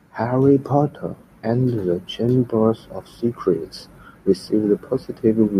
"Harry Potter and the Chamber of Secrets" received positive